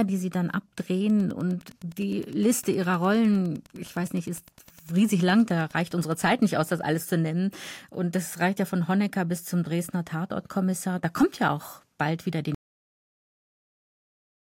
die sie dann abdrehen und die Liste ihrer Rollen, ich weiß nicht, ist riesig lang, da reicht unsere Zeit nicht aus, das alles zu nennen. Und das reicht ja von Honecker bis zum Dresdner Tatortkommissar. Da kommt ja auch bald wieder die